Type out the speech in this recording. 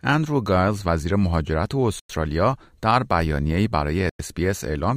اندرو گایلز وزیر مهاجرت استرالیا در بیانیه‌ای برای اسپیس اعلام